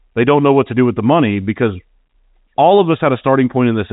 they don't know what to do with the money because all of us had a starting point in this